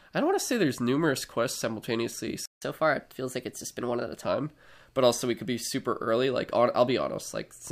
I don't want to say there's numerous quests simultaneously. So far, it feels like it's just been one at a time. But also, we could be super early. Like, on, I'll be honest. Like, since